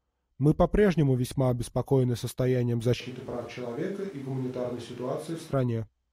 Мы по-прежнему весьма обеспокоены состоянием защиты прав человека и гуманитарной ситуацией в стране.